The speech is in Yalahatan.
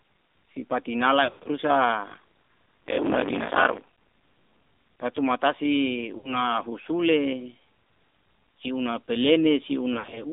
patinala ehu eru sa e una binasaru. pae tumata si una husule si una pelene si una